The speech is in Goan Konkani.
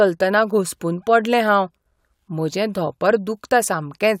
चलतना घुसपून पडलें हांव. म्हजें धोंपर दुखता सामकेंच.